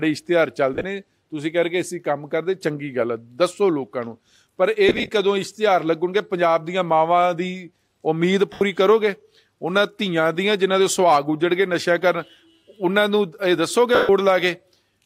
ਇਸ਼ਤਿਹਾਰ ਚੱਲਦੇ ਨੇ ਤੁਸੀਂ ਕਹਿ ਰਹੇ ਅਸੀਂ ਕੰਮ ਕਰਦੇ ਚੰਗੀ ਗੱਲ ਦੱਸੋ ਲੋਕਾਂ ਨੂੰ ਪਰ ਇਹ ਵੀ ਕਦੋਂ ਇਸ਼ਤਿਹਾਰ ਲੱਗਣਗੇ ਪੰਜਾਬ ਦੀਆਂ ਮਾਵਾਂ ਦੀ ਉਮੀਦ ਪੂਰੀ ਕਰੋਗੇ ਉਹਨਾਂ ਧੀਆਂ ਦੀਆਂ ਜਿਨ੍ਹਾਂ ਦੇ ਸੁਹਾਗ ਉਜੜ ਗਏ ਨਸ਼ਾ ਕਰਨ ਉਹਨਾਂ ਨੂੰ ਇਹ ਦੱਸੋਗੇ ਬੋਰਡ ਲਾ ਕੇ